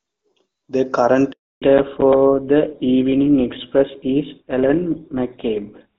The current editor for the Evening Express is Alan McCabe.